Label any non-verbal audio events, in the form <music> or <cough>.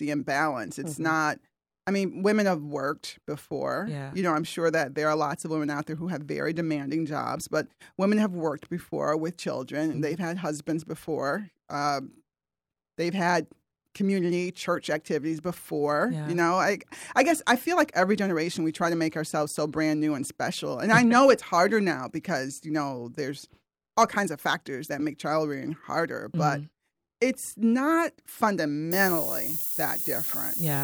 the imbalance. It's mm-hmm. not, I mean, women have worked before. Yeah. You know, I'm sure that there are lots of women out there who have very demanding jobs, but women have worked before with children. Mm-hmm. They've had husbands before. Uh, They've had community church activities before. Yeah. You know, I I guess I feel like every generation we try to make ourselves so brand new and special. And I <laughs> know it's harder now because, you know, there's all kinds of factors that make child rearing harder, but mm-hmm. it's not fundamentally that different. Yeah.